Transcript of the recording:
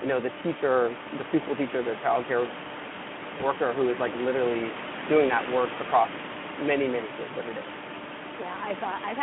you know, the teacher, the preschool teacher, the childcare worker who is like literally doing that work across many, many kids every day. Yeah, I've uh, I've